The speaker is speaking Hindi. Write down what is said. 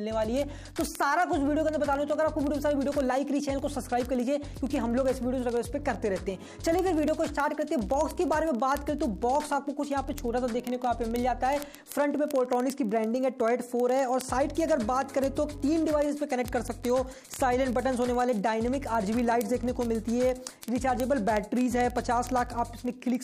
मिलने वाली है तो सारा कुछ वीडियो के अंदर बता लूँ तो अगर आपको वीडियो सारी वीडियो को लाइक करिए चैनल को सब्सक्राइब कर लीजिए क्योंकि हम लोग इस वीडियो पर करते रहते हैं चलिए फिर वीडियो को स्टार्ट करते हैं बॉक्स के बारे में बात करें तो बॉक्स आपको कुछ यहाँ पे छोटा सा देखने को यहाँ पे मिल जाता है फ्रंट में पोल्ट्रॉनिक्स की ब्रांडिंग है टॉयट फोर है और साइड की अगर बात करें तो तीन डिवाइस पे कनेक्ट कर सकते हो साइलेंट बटन होने वाले डायनेमिक आर लाइट देखने को मिलती है रिचार्जेबल बैटरीज है पचास लाख आप इसमें क्लिक्स